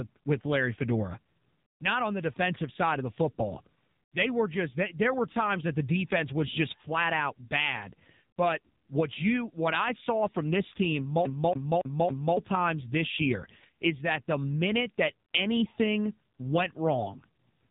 with with Larry Fedora not on the defensive side of the football. They were just they, there were times that the defense was just flat out bad. But what you what I saw from this team multiple times this year is that the minute that anything went wrong.